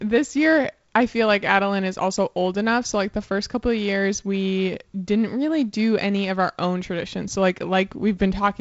this year I feel like Adeline is also old enough. So like the first couple of years, we didn't really do any of our own traditions. So like like we've been talking